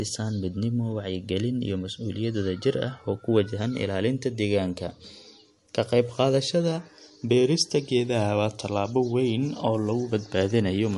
dhisaan midnimo, wacyigelin iyo mas’uuliyad wadajir ah oo ku wajahan ilaalinta deegaanka. Ka qaybqaadashada beerista geedaha waa tallaabo weyn oo lagu badbaadinayo